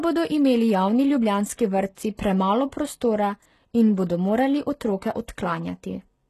bodo imeli javni ljubljanski vrtci premalo prostora in bodo morali otroke odklanjati.